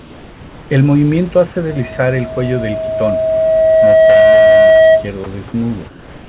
El movimiento hace deslizar el cuello del quitón, mostrando el hombro izquierdo desnudo.